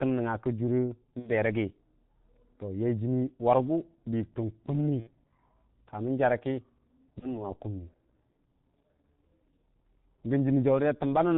nəngnya ki juri yai jən warəgu bə yətən kumni jən jaura təmba nən